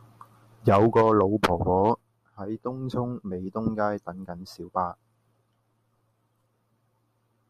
有個老婆婆喺東涌美東街等緊小巴